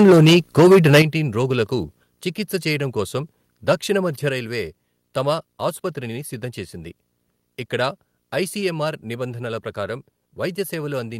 రాష్ట్రంలోని covid nineteen రోగులకు చికిత్స చేయడం కోసం దక్షిణ మధ్య రై్ల్వే తమ ఆసుపత్రిని సిద్ధం చేసింది. ఇక్కడ ఐసీఎంఆర్ నిబంధనల ప్రకారం వైద్య సేవలు